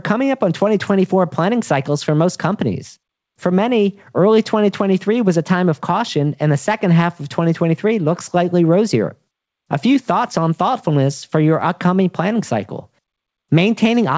coming up on 2024 planning cycles for most companies. For many, early 2023 was a time of caution, and the second half of 2023 looks slightly rosier. A few thoughts on thoughtfulness for your upcoming planning cycle. Maintaining